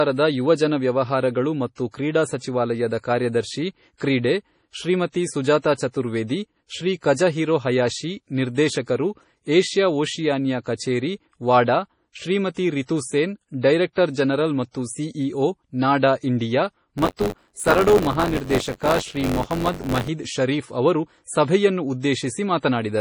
ಯುವಜನ ವ್ಯವಹಾರಗಳು ಮತ್ತು ಕ್ರೀಡಾ ಸಚಿವಾಲಯದ ಕಾರ್ಯದರ್ಶಿ ಕ್ರೀಡೆ ಶ್ರೀಮತಿ ಸುಜಾತಾ ಚತುರ್ವೇದಿ, ಶ್ರೀ ಕಝುಹಿರೊ ಹಯಾಶಿ, ನಿರ್ದೇಶಕರು, ಏಷ್ಯಾ ಓಷಿಯಾನಿಯಾ ಕಚೇರಿ, ವಾಡಾ, ಶ್ರೀಮತಿ ರಿತು ಸೇನ್, ಡೈರೆಕ್ಟರ್ ಜನರಲ್ ಮತ್ತು ಸಿಇಒ, ನಾಡಾ ಇಂಡಿಯಾ ಮತ್ತು ಸರಡೊ ಮಹಾನಿರ್ದೇಶಕ ಶ್ರೀ ಮೊಹಮ್ಮದ್ ಮಹಿದ್ ಶರೀಫ್ ಅವರು ಸಭೆಯನ್ನು ಉದ್ದೇಶಿಸಿ ಮಾತನಾಡಿದರು.